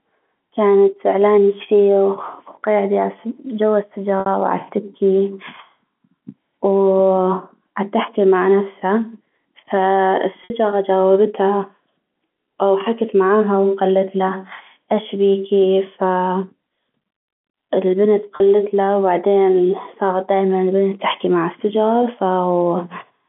كانت زعلاني كثيغ و قيعدي جوا السجغا وعتبكي وعتحكي مع نفسا فالسجغا جاوبتا او حكت معاها وقلتلا اش بيكي فالبتت قلتلا وبعدين صاغت دائماً البنت تحكي مع السجغا وصاغو